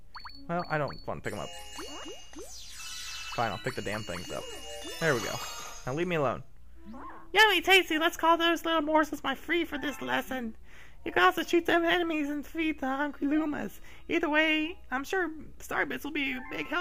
Well, I don't want to pick them up. Fine, I'll pick the damn things up. There we go. Now leave me alone. Yummy, tasty, let's call those little morsels my free for this lesson. You can also shoot down enemies and feed the hungry Lumas. Either way, I'm sure Starbits will be a big help